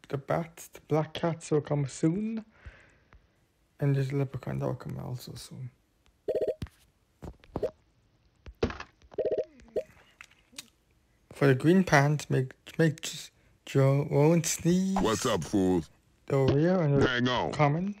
the bats, the black cats will come soon. And there's a leprechaun that will come also soon. For the green pants, make make won't sneeze. What's up, fools? The here, and the Hang on. common.